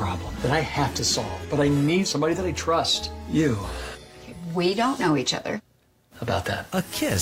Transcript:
problem that I have to solve, but I need somebody that I trust. You. We don't know each other. How about that? A Kiss